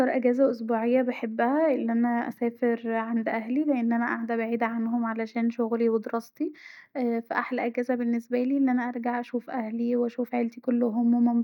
إجازة أسبوعية بحبها أن انا اسافر عند أهلي لاني قاعده بعيد عنهم عشان شغلي ودراستي ف احلي أجازه بالنسبالي أن انا ارجع اشوف اهلي واشوف عليتي كلهم ومامتي